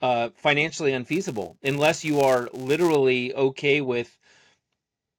uh, financially unfeasible unless you are literally okay with